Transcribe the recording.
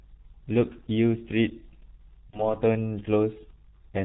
Loke Yew Street Moreton Close and